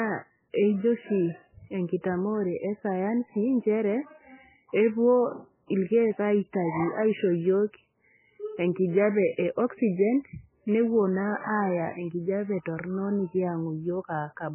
naa keji oshi enkitamoore e sayansi nchere epuo ilkeek aitayu aisho yiok enkijape e Oxygen, nepuo naa aaya enkijape torno nekiyangu iyiok anaa carbon